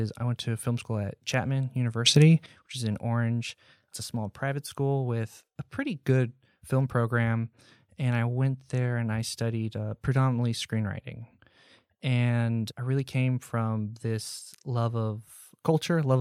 is I went to film school at Chapman University, which is in Orange. It's a small private school with a pretty good film program. And I went there and I studied uh, predominantly screenwriting. And I really came from this love of culture, love